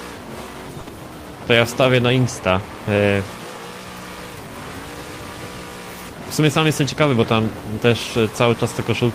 To ja wstawię na Insta. E, w sumie sam jestem ciekawy, bo tam też e, cały czas te koszulki